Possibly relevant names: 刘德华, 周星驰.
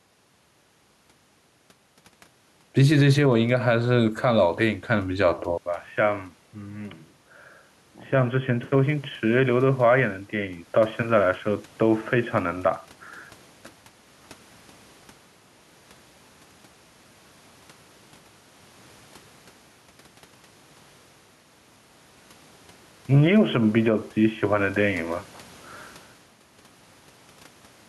比起这些，我应该还是看老电影看的比较多吧，像，嗯，像之前周星驰、刘德华演的电影，到现在来说都非常能打。你有什么比较自己喜欢的电影吗？